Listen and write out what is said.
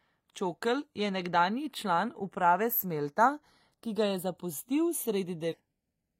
Čokl je nekdanji član uprave Smelta, ki ga je zapustil sredi